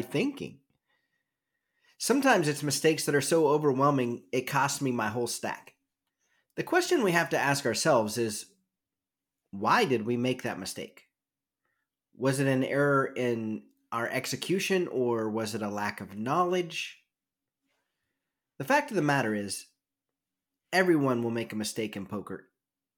thinking? Sometimes it's mistakes that are so overwhelming it costs me my whole stack. The question we have to ask ourselves is why did we make that mistake? Was it an error in our execution or was it a lack of knowledge? The fact of the matter is, Everyone will make a mistake in poker,